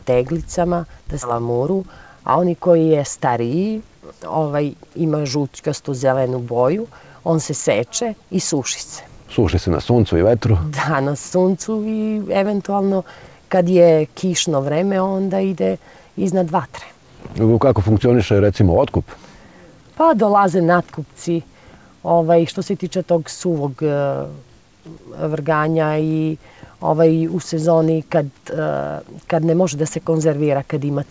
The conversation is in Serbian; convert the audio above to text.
teglicama, da se salamuru, a oni koji je stariji, ovaj, ima žutkastu zelenu boju, on se seče i suši se. Suši se na suncu i vetru? Da, na suncu i eventualno kad je kišno vreme onda ide iznad vatre. Kako funkcioniše recimo otkup? pa dolaze natkupci ovaj, što se tiče tog suvog e, vrganja i ovaj, u sezoni kad, e, kad ne može da se konzervira, kad ima